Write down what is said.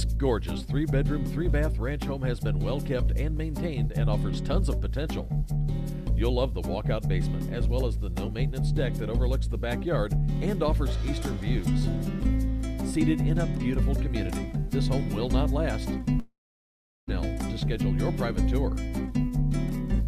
gorgeous three bedroom, three bath ranch home has been well kept and maintained and offers tons of potential. You'll love the walkout basement as well as the no maintenance deck that overlooks the backyard and offers eastern views. Seated in a beautiful community, this home will not last. Schnell to schedule your private tour.